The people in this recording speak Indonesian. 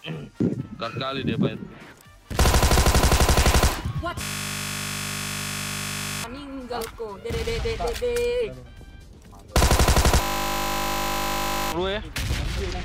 Gak kali dia main. Watch meninggalku dede dede dede ya